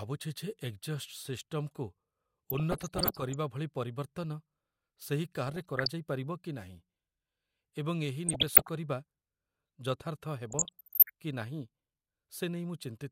ଭାବୁଛି ଯେ ଏଗ୍‌ଜଷ୍ଟ ସିଷ୍ଟମ୍‌କୁ ଉନ୍ନତତର କରିବା ଭଳି ପରିବର୍ତ୍ତନ ସେହି କାର୍‌ରେ କରାଯାଇପାରିବ କି ନାହିଁ, ଏବଂ ଏହି ନିବେଶ କରିବା ଯଥାର୍ଥ ହେବ କି ନାହିଁ ସେ ନେଇ ମୁଁ ଚିନ୍ତିତ।